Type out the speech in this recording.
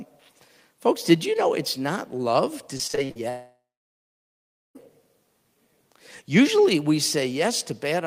Folks, did you know it's not love to say yes Usually we say yes to bad